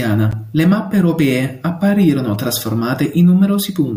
le mappe europee apparirono trasformate in numerosi punti.